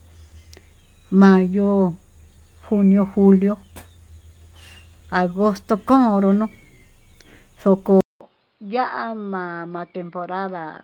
mayo'ó, junio, julio, ogosto konró no'ó ndoko ya'á ma'a ma'á temporada